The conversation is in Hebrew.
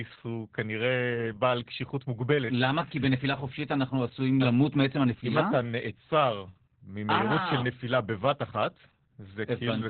לואיס הוא כנראה בעל קשיחות מוגבלת. למה? כי בנפילה חופשית אנחנו עשויים למות מעצם הנפילה? אם אתה נעצר ממהירות אה. של נפילה בבת אחת, זה, כאילו,